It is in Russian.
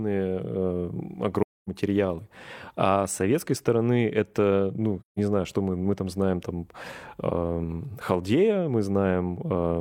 э, огромные материалы. А с советской стороны это, ну, знаю, что мы, мы там знаем, там, эм, Халдея, мы знаем эм,